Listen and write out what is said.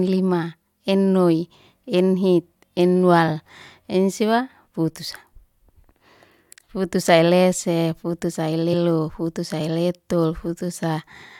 enlima ennoi enhit enwal ensiwa futusa fuuta elese futus elelo futusa eleto futusa